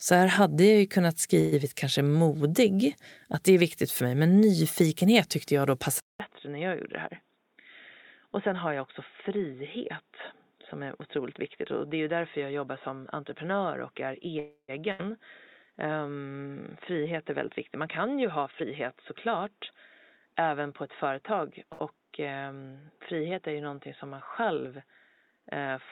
Så här hade jag ju kunnat skrivit kanske modig, att det är viktigt för mig. Men nyfikenhet tyckte jag då passade bättre när jag gjorde det här. Och sen har jag också frihet som är otroligt viktigt. Och det är ju därför jag jobbar som entreprenör och är egen. Um, frihet är väldigt viktigt. Man kan ju ha frihet såklart, även på ett företag. Och um, frihet är ju någonting som man själv uh, får